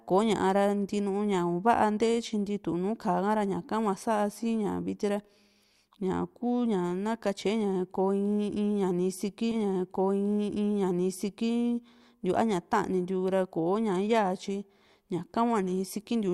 koña ra ntiinu ña u´vaa nteetyi ntitu nuu kahara ñaka hua sa siña viti ra ñaku ña na katye ña ko in in ña ni isikin tua a ña tanintiu ra koña yaa tyi ñaka hua ni isikintiu